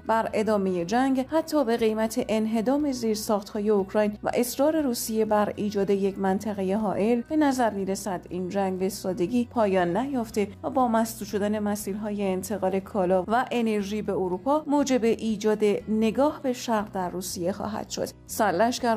بر ادامه جنگ حتی به قیمت انهدام های اوکراین و اصرار روسیه بر ایجاد یک منطقه حائل به نظر میرسد این جنگ به سادگی پایان نیافته و با مسدود شدن مسیرهای انتقال کالا و انرژی به اروپا موجب ایجاد نگاه به شرق در روسیه خواهد شد سرلشکر